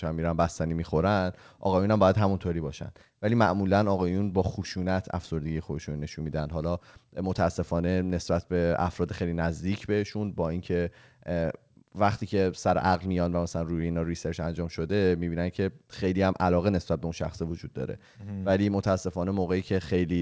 چون میرن بستنی میخورن آقایون هم باید همونطوری باشن ولی معمولا آقایون با خشونت افسردگی خودشون نشون میدن حالا متاسفانه نسبت به افراد خیلی نزدیک بهشون با اینکه وقتی که سر عقل میان و مثلا روی اینا ریسرچ انجام شده میبینن که خیلی هم علاقه نسبت به اون شخص وجود داره ولی متاسفانه موقعی که خیلی